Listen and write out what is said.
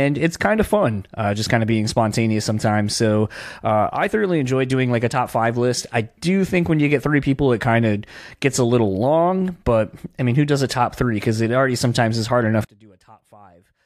it's kind of fun, uh, just kind of being spontaneous sometimes. So uh, I thoroughly enjoy doing like a top five list. I do think when you get three people, it kind of gets a little long. But I mean, who does a top three? Because it already sometimes is hard enough to do a top five